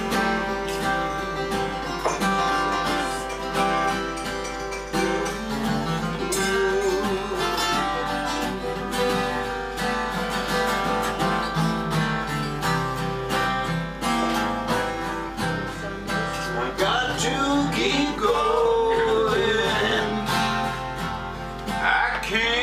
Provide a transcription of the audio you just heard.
keep going.